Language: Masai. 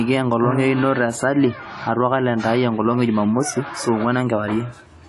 enkolong einoto e sally atua kalenda aai enkolong e jumamosi saa onguan enkewarie